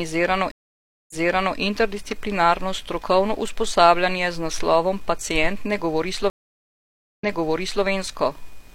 organizirano interdisciplinarno strokovno usposabljanje z naslovom Pacient ne govori slovensko!